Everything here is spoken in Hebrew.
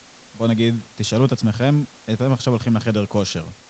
בואו נגיד, תשאלו את עצמכם, אתם עכשיו הולכים לחדר כושר.